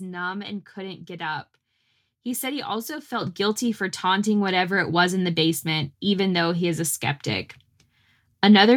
numb and couldn't get up. He said he also felt guilty for taunting whatever it was in the basement, even though he is a skeptic. Another